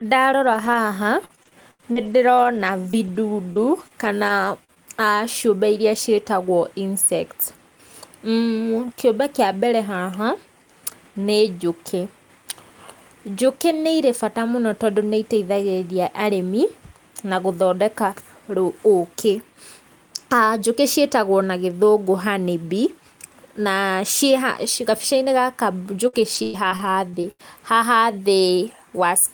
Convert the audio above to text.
Ndarora haha nĩ ndĩrona vidudu kana ciũmbe iria ciĩtagwo insects, kĩũmbe kĩa mbere haha nĩ njũkĩ, njũkĩ nĩ irĩ bata mũno, tondũ nĩ iteithagĩrĩria arĩmi na gũthondeka ũkĩ, njũkĩ ciĩtagwo na gĩthũngũ honey bee na gabica-inĩ gaka njũkĩ ciĩ haha thĩ, haha thĩ wa